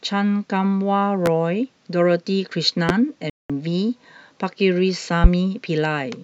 Chan Kum Wah Roy Dorothy Krishnan and V Pakirisamy Pillai